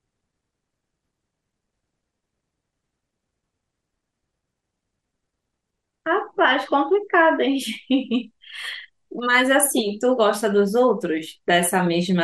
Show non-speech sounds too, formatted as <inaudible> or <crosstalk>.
rapaz, complicado, hein? <laughs> Mas assim, tu gosta dos outros? Dessa mesma